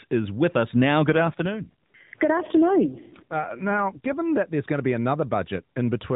is with us now. Good afternoon. Good afternoon. Uh, now, given that there's going to be another budget in